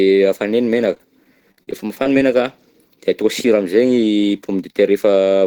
afanaina i menaka, refa mafana i menaka, de atao sira am'zegny i pomme de terra efa